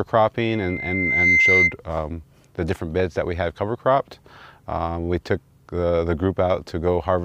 cropping and, and, and showed um, the different beds that we had cover cropped. Um, we took the, uh, the group out to go